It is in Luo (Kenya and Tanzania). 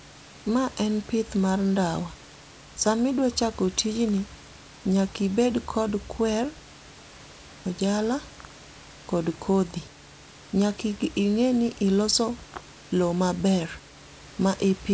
Ma en pith mar ndawa. Sami dwa chako tijni, nyakibed kod kwer, ojala kod kodhi. Nyaki ing'e ni iloso loo maber ma